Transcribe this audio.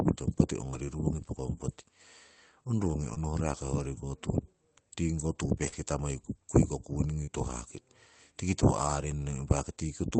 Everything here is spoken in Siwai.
poti ongori rungi pokong poti. Ong rungi onohro hoyori tuu tingiko tuu pehkita moikuiko kuningi tuhah, impa aarinnong, impa yaki tii tuu